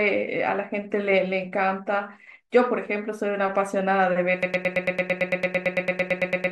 eh, a la gente le, le encanta. Yo, por ejemplo, soy una apasionada de ver